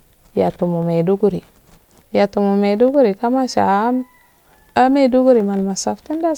yatum maidiguro yatumo ma dugim ekama shawa maiduguri molu mosafttum dasi